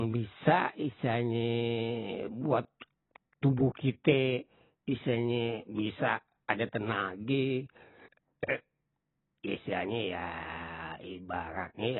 bisa istilahnye buat tubuh kite istilahnye bisa ada tenage istilahnye ya ibaratnye